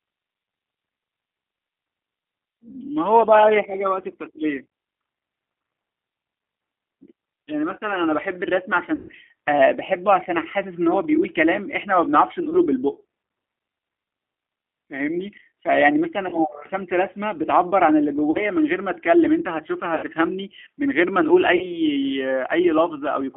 ما هو بقى اي حاجه وقت التسليه يعني مثلا انا بحب الرسم عشان آه بحبه عشان حاسس ان هو بيقول كلام احنا ما بنعرفش نقوله بالبق فاهمني فيعني مثلا انا رسمت رسمه بتعبر عن اللي جوايا من غير ما اتكلم انت هتشوفها هتفهمني من غير ما نقول اي اي لفظ او يكون